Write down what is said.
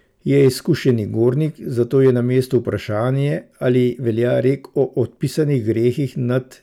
Je izkušeni gornik, zato je na mestu vprašanje, ali velja rek o odpisanih grehih nad